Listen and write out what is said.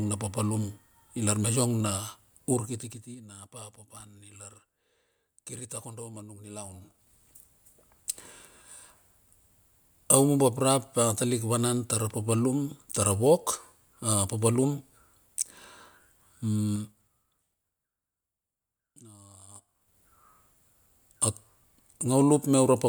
na papalum i lar me iong na urkitkiti na pa papoan i lar kir i takodo na nung nilaun. Aumumbap rap atalik vanan tar a papalum tar a vok a paplaum angaulu ap me ura